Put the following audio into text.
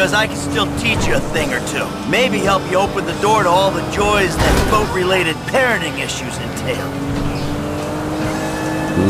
I can still teach you a thing or two. Maybe help you open the door to all the joys that boat-related parenting issues entail.